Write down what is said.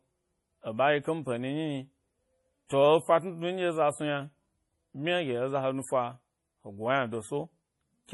e ɓayi kampeniyi nyi to efa tnutnu nɗye eza snu yna bmya gi eza he nufa he go ynado so, ke